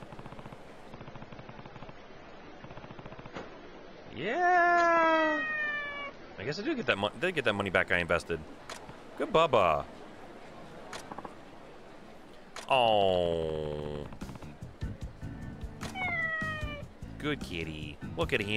Yeah. I guess I do get that money. Did get that money back I invested. Good Bubba. Oh. Good kitty. Look at